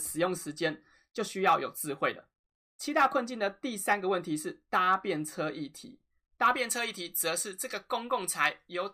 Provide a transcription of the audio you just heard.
使用时间？就需要有智慧的。七大困境的第三个问题是搭便车议题。搭便车议题，则是这个公共财由